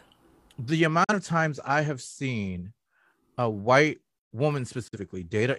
The amount of times I have seen a white woman specifically date an